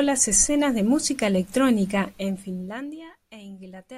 las escenas de música electrónica en Finlandia e Inglaterra.